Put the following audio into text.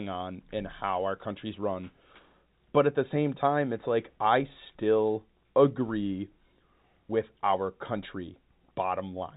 on and how our country's run. But at the same time, it's like I still agree with our country bottom line.